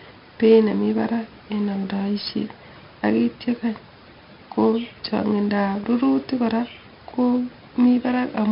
beit nemi barak en oldoisiet, ak ityo any ko chongindab rurutik kora ko mi barak